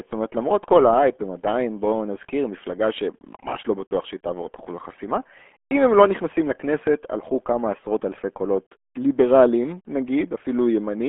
זאת אומרת, למרות כל ההייפ, הם עדיין, בואו נזכיר, מפלגה שממש לא בטוח שהיא תעבור את אחוז החסימה. אם הם לא נכנסים לכנסת, הלכו כמה עשרות אלפי קולות ליברליים, נגיד, אפילו ימנים,